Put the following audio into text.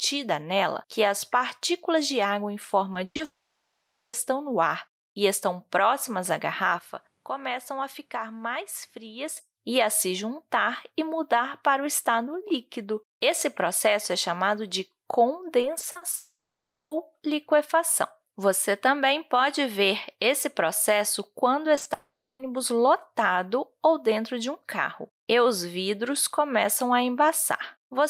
nela que as partículas de água em forma de estão no ar e estão próximas à garrafa começam a ficar mais frias e a se juntar e mudar para o estado líquido. Esse processo é chamado de condensação ou liquefação. Você também pode ver esse processo quando está ônibus lotado ou dentro de um carro. E os vidros começam a embaçar.